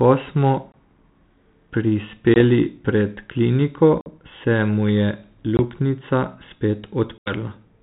Ko smo prispeli pred kliniko, se mu je luknjica spet odprla.